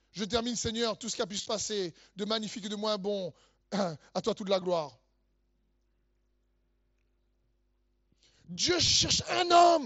Je termine, Seigneur, tout ce qui a pu se passer de magnifique et de moins bon. À toi toute la gloire. Dieu cherche un homme.